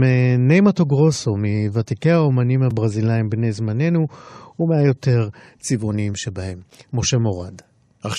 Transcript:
אה, ניימטו גרוסו, מוותיקי האומנים הברזילאים בני זמננו, ומהיותר צבעוניים שבהם, משה מורד.